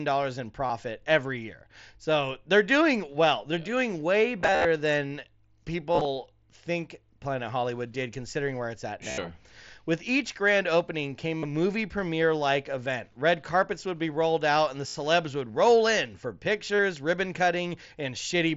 dollars in profit every year. So they're doing well. They're doing way better than people think Planet Hollywood did, considering where it's at now. Sure. With each grand opening came a movie premiere like event. Red carpets would be rolled out, and the celebs would roll in for pictures, ribbon cutting, and shitty